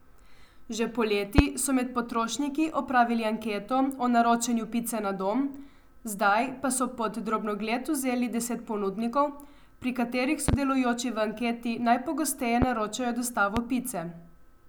Že poleti so med potrošniki opravili anketo o naročanju pice na dom, zdaj pa so pod drobnogled vzeli deset ponudnikov, pri katerih sodelujoči v anketi najpogosteje naročajo dostavo pice.